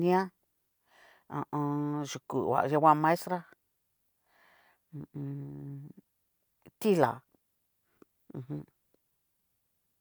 ho o on. yuku hoa, yerva maestra, ho o on. tila, u jum.